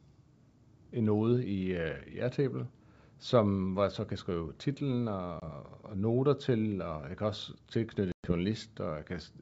en node i uh, øh, Airtable, som, hvor jeg så kan skrive titlen og, og noter til, og jeg kan også tilknytte journalist, og jeg kan